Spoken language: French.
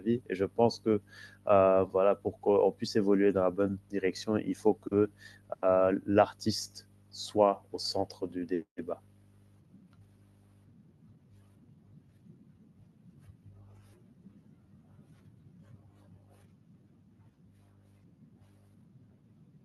avis. Et je pense que, euh, voilà, pour qu'on puisse évoluer dans la bonne direction, il faut que euh, l'artiste soit au centre du débat.